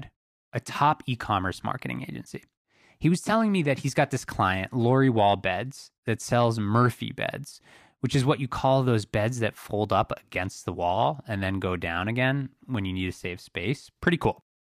a top e commerce marketing agency. He was telling me that he's got this client, Lori Wall Beds, that sells Murphy beds, which is what you call those beds that fold up against the wall and then go down again when you need to save space. Pretty cool.